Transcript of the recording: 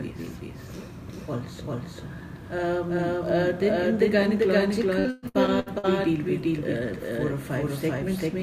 babies also. Um, uh, then in the gynecological part we deal with uh, four or five segments